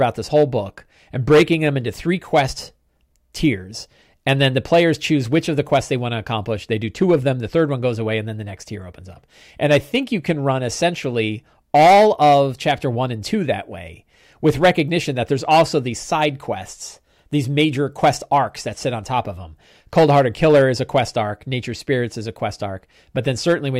about this whole book and breaking them into three quest tiers. And then the players choose which of the quests they want to accomplish. They do two of them, the third one goes away, and then the next tier opens up. And I think you can run essentially all of chapter one and two that way, with recognition that there's also these side quests these major quest arcs that sit on top of them. Cold Hearted Killer is a quest arc, Nature Spirits is a quest arc, but then certainly when